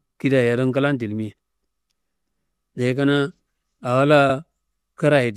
kida yadun klan tilimi. Dayi kanaa awo la kraye